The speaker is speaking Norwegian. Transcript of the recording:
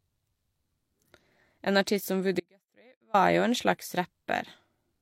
En artist som Woody var jo en slags rapper.